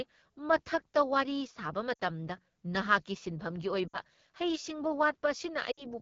ꯃꯊꯛꯇꯥ ꯋꯥꯔꯤ ꯁꯥꯕ ꯃꯇꯝꯗ ꯅꯍꯥꯛꯀꯤ ꯁꯤꯟꯐꯝꯒꯤ ꯑꯣꯏꯕ ꯍꯩꯁꯤꯡꯕ ꯋꯥꯠꯄ ꯑꯁꯤꯅ ꯑꯩꯕꯨ